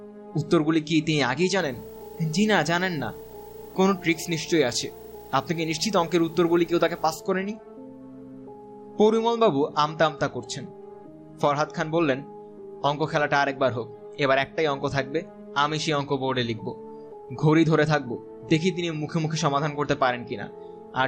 উত্তরগুলি কি তিনি আগেই জানেন জি না জানেন না কোনো ট্রিক্স নিশ্চয়ই আছে আপনি কি নিশ্চিত অঙ্কের উত্তরগুলি কেউ তাকে পাস করেনি পরিমলবাবু আমতা আমতা করছেন ফরহাদ খান বললেন অঙ্ক খেলাটা আরেকবার হোক এবার একটাই অঙ্ক থাকবে আমি সেই অঙ্ক বোর্ডে লিখব ঘড়ি ধরে থাকবো দেখি তিনি মুখে মুখে সমাধান করতে পারেন কিনা আর